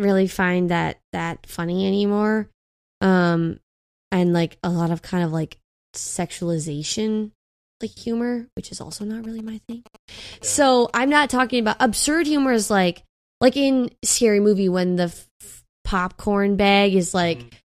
really find that that funny anymore. Um and like a lot of kind of like sexualization like humor, which is also not really my thing. Yeah. So, I'm not talking about absurd humor is like like in scary movie when the f- popcorn bag is like mm.